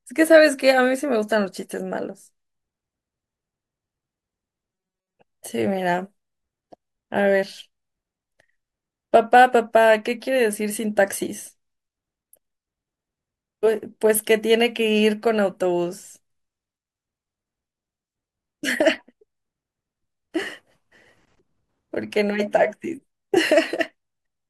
Es que sabes que a mí sí me gustan los chistes malos. Sí, mira, a ver. Papá, papá, ¿qué quiere decir sin taxis? Pues, pues que tiene que ir con autobús, porque no hay taxis.